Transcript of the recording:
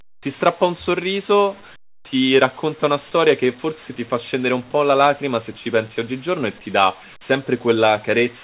Ti strappa un sorriso, ti racconta una storia che forse ti fa scendere un po' la lacrima se ci pensi oggigiorno e ti dà sempre quella carezza